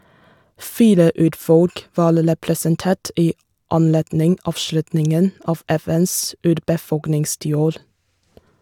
Fire urfolk var representert i anledning avslutningen av FNs urbefolkningstiår.